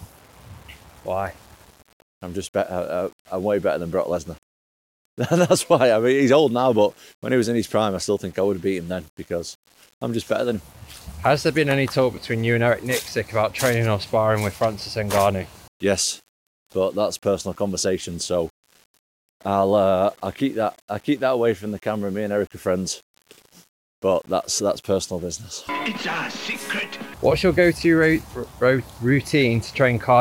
Why? I'm just better. Uh, uh, I'm way better than Brock Lesnar. That's why. I mean, he's old now, but when he was in his prime, I still think I would have beat him then because I'm just better than him. Has there been any talk between you and Eric Nicksick about training or sparring with Francis Ngannou? Yes, but that's personal conversation, so I'll uh, I'll keep that I keep that away from the camera. Me and Eric are friends, but that's that's personal business. It's our secret. What's your go-to routine to train